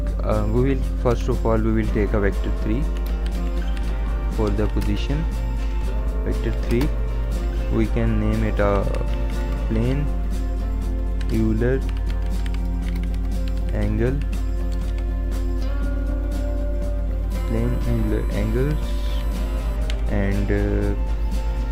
uh, we will first of all we will take a vector 3 for the position vector 3 we can name it a plane Euler angle plane Euler angles and uh,